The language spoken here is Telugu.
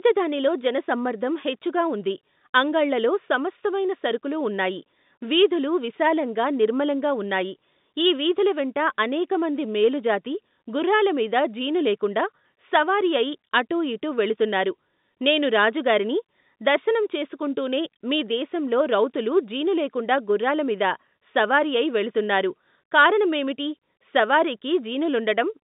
రాజధానిలో జనసమ్మర్ధం హెచ్చుగా ఉంది అంగళ్ళలో, సమస్తమైన సరుకులు ఉన్నాయి వీధులు విశాలంగా నిర్మలంగా ఉన్నాయి ఈ వీధుల వెంట అనేకమంది మేలుజాతి, గుఱ్ఱాలమీద జీను లేకుండా సవారీఅయి అటూ ఇటూ వెళుతున్నారు నేను రాజుగారిని, దర్శనం చేసుకుంటూనే మీ దేశంలో రౌతులు జీనులేకుండా గుర్రాలమీద సవారీఅయి వెళుతున్నారు కారణమేమిటి సవారీకి జీనులుండటం